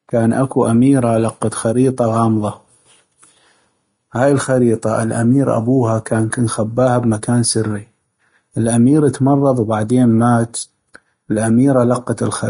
كان اكو أميرة لقت خريطة غامضة ، هاي الخريطة الأمير ابوها كان كن خباها بمكان سري ، الأمير تمرض وبعدين مات ، الأميرة لقت